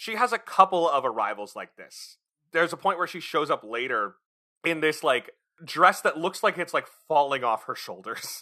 She has a couple of arrivals like this. There's a point where she shows up later in this like dress that looks like it's like falling off her shoulders